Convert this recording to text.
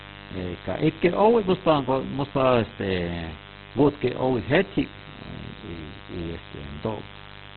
je ka itke owi muspatä nko muspatä estee nku'tke owi jetyji'k ää y y este nto'